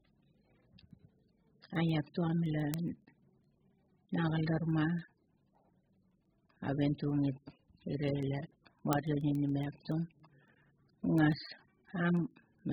Aiap tuam la nagalarama, avien tung iet ire la wario ninimiap tung. Gagas ung